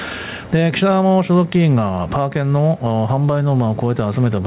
で岸田派も所属議員がパー券の販売ノーマを超えて集めた